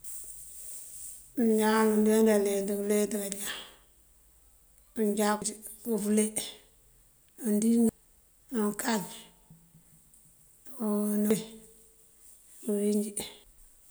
Ñáan wundo wund kaleenţ kañan, unjokú cíţí, ufule, undíingá, na unkañ, ná uwíin injí.